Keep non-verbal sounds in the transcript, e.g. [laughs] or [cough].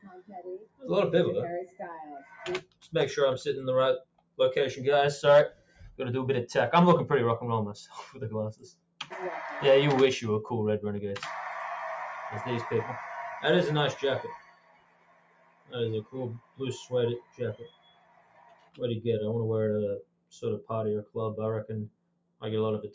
Tom Petty. There's a lot of people. Harry Styles. Just make sure I'm sitting in the right location, guys. Sorry. Gotta do a bit of tech. I'm looking pretty rock and roll myself [laughs] with the glasses. Yeah, you wish you were cool Red Renegades. As these people. That is a nice jacket. That is a cool blue suede jacket. What do you get I want to wear it at a sort of party or club. I reckon I get a lot of